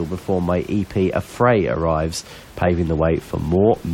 before my EP Afre arrives, paving the way for more